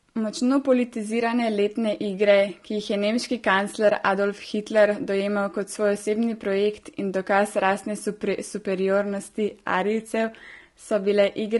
Močno politizirane letne igre, ki jih je nemški kancler Adolf Hitler dojemal kot svoj osebni projekt in dokaz rasne superiornosti arijcev, so bile igre